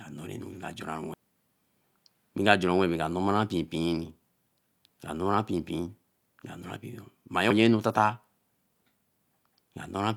anoorenu nka joran wen, nka joranwe nka noori pein pein. ka nora pein pein. Ma yen wa yanu tata, ma nora